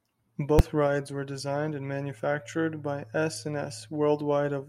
Both rides were designed and manufactured by S and S Worldwide of